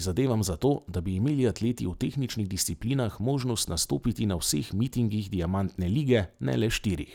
prizadevam za to, da bi imeli atleti v tehničnih disciplinah možnost nastopiti na vseh mitingih diamantne lige, ne le štirih.